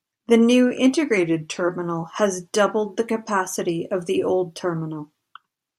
The new integrated terminal has doubled the capacity of the old terminal.